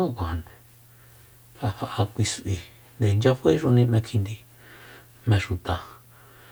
kuajande ja ja'a kui s'ui inchya faéxuni 'e kjindi m'éxuta